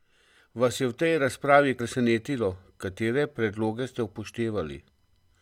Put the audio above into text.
Vas je v tej razpravi presenetilo, katere predloge ste upoštevali?